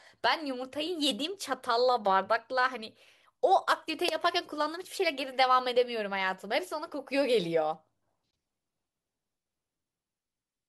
Ben yumurtayı yediğim çatalla bardakla hani o aktivite yaparken kullandığım hiçbir şeyle geri devam edemiyorum hayatıma. Hepsi ona kokuyor geliyor.